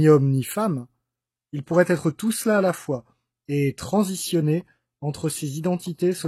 homme, ni femme. Il pourrait être tout cela à la fois et transitionner entre ses identités